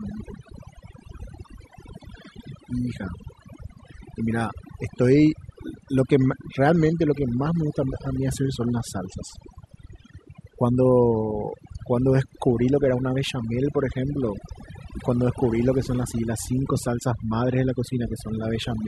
totalmente. Hija, y mira, estoy, lo que ma- realmente lo que más me gusta a mí hacer son las salsas. Cuando, cuando descubrí lo que era una bechamel, por ejemplo, y cuando descubrí lo que son las, las cinco salsas madres de la cocina, que son la